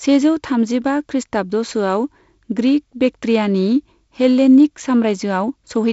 सेजौ थामजिबा खृष्टाब्द'सोआव ग्रिक' बेक्ट्रियानि हेल्लेनिक साम्रायजोआव